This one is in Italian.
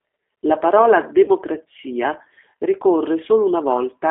La parola democrazia ricorre solo una volta